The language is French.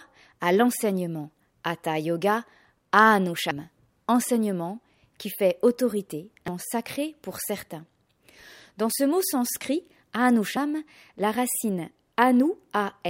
À l'enseignement. Atta Yoga, Anushasanam. Enseignement qui fait autorité, sacré pour certains. Dans ce mot sanskrit, Anushasanam, la racine Anu,